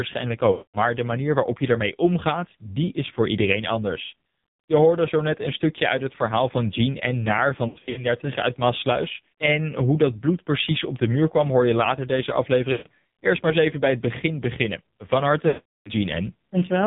waarschijnlijk ook, maar de manier waarop je ermee omgaat, die is voor iedereen anders. Je hoorde zo net een stukje uit het verhaal van Jean en Naar van 32 uit Maasluis. En hoe dat bloed precies op de muur kwam hoor je later deze aflevering. Eerst maar eens even bij het begin beginnen. Van harte Jean en. Dankjewel.